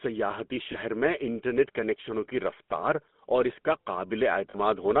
سیاحتی شہر میں انٹرنیٹ کنکشنوں کی رفتار اور اس کا قابل اعتماد ہونا